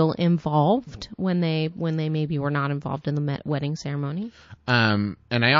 involved when they when they maybe were not involved in the wedding ceremony. Um, and I